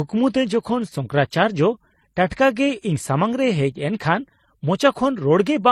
ᱠᱩᱠᱢᱩᱛᱮ ᱡᱚᱠᱷᱚᱱ ᱥᱚᱝᱠᱚᱨᱟᱪᱟᱨᱡᱚ ᱴᱟᱴᱠᱟᱜᱮ ᱤᱧ ᱥᱟᱢᱟᱝ ᱨᱮᱭ ᱦᱮᱡ ᱮᱱᱠᱷᱟᱱ ᱢᱚᱪᱟ ᱠᱷᱚᱱ ᱨᱚᱲᱜᱮ